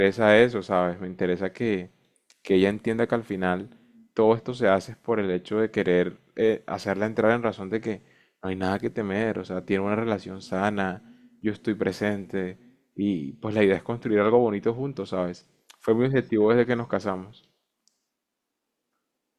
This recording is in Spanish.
interesa eso, ¿sabes? Me interesa que, que ella entienda que al final todo esto se hace es por el hecho de querer eh, hacerla entrar en razón de que no hay nada que temer, o sea, tiene una relación sana, yo estoy presente y pues la idea es construir algo bonito juntos, ¿sabes? Fue mi objetivo desde que nos casamos.